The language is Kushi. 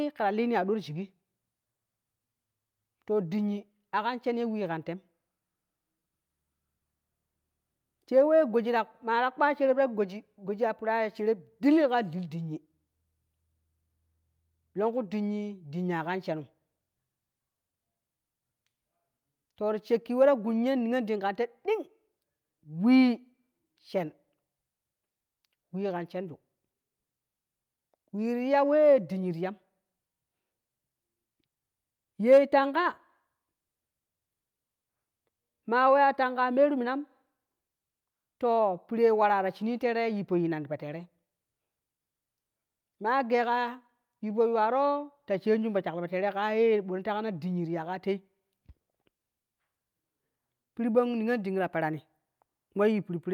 keta li ni ado ti shigi to dinyi akan shen ye wii kan tem te wee goji ti maa ta kpa shereb ta goji goji ya shereb dili kawo dinyi longku dinyi dinyi akan shenum to ti shekki we ta gun ye niyon ding kan te ding wii shen, wii kan shenji wii tiya wee dinyi ti yam ye tanga ma weya tanga a meeru minaru to piree wara ta shinii terei yippo yinnan tipo terei maa geega yippo yuwaro ta shenjun poshakloi tipo terei kaye bone tega na dinyi ti ya kaa lei pirɓang niyon ding ta perani wa yippuru